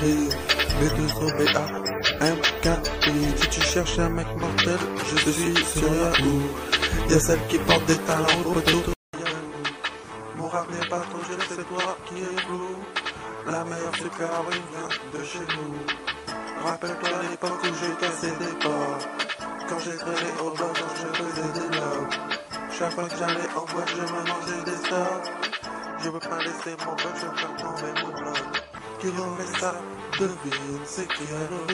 riz B2O MKI Si tu cherches un mec mortel, je suis sur Yahoo Y'a celle qui porte des talents au poteau et y'a Yahoo mon rap n'est pas trop c'est toi qui es blue. La meilleure sucrerie vient de chez nous. Rappelle-toi l'époque où j'ai cassé des porcs Quand j'ai créé au bord, je faisais des lobes. Chaque fois que j'allais en boîte, je me mangeais des stars. Je veux pas laisser mon pote, je veux tomber mon blog. Qui fait ça de ville, c'est qu'il y